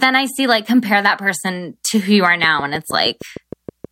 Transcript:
then I see like compare that person to who you are now. And it's like,